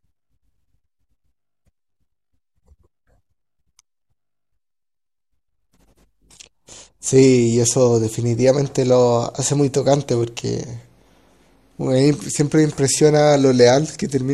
Sí, y eso definitivamente lo hace muy tocante porque me imp- siempre me impresiona lo leal que termina